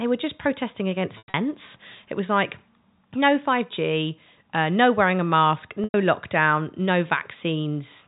They were just protesting against sense. It was like no 5G, uh, no wearing a mask, no lockdown, no vaccines.